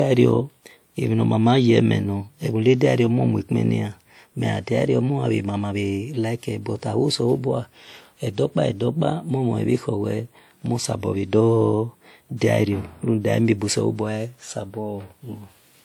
diano emhi nor mama yeme nor ebhoi ne diano non muekpen niyan megha diario mogha mama wo yan sabo bhe dor dia rio runda amie bo selobua sabo lu